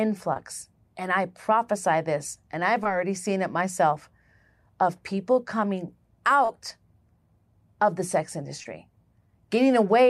influx, and I prophesy this, and I've already seen it myself, of people coming out of the sex industry, getting away